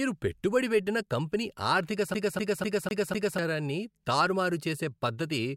మీరు పెట్టుబడి పెట్టిన కంపెనీ ఆర్థిక సమాచారాన్ని తారుమారు చేసే పద్ధతి